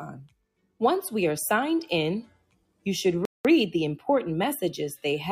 Once we are signed in, you should read the important messages they